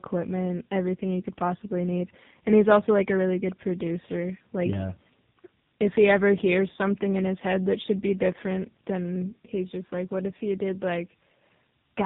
equipment, everything you could possibly need. And he's also like a really good producer. Like yeah. if he ever hears something in his head that should be different, then he's just like, What if you did like